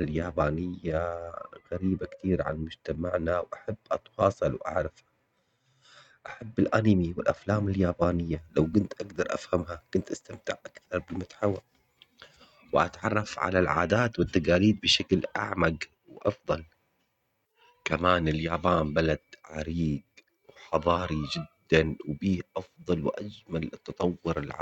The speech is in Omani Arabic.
اليابانية غريبة كثير عن مجتمعنا وأحب أتواصل وأعرف، أحب الأنيمي والأفلام اليابانية لو كنت أقدر أفهمها كنت أستمتع أكثر وأتعرف على العادات والتقاليد بشكل أعمق وأفضل كمان اليابان بلد عريق وحضاري جداً وبيه أفضل وأجمل التطور العالمي.